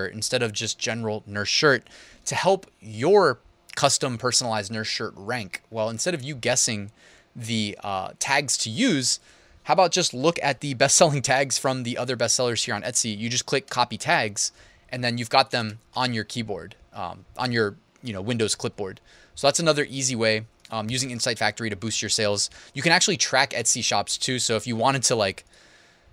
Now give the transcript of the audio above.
instead of just general nurse shirt to help your custom personalized nurse shirt rank. Well, instead of you guessing the uh, tags to use, how about just look at the best selling tags from the other bestsellers here on Etsy? You just click copy tags and then you've got them on your keyboard, um, on your you know Windows clipboard. So that's another easy way um, using Insight Factory to boost your sales. You can actually track Etsy shops too. So if you wanted to like